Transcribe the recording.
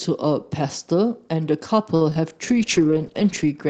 to a pastor and the couple have three children and three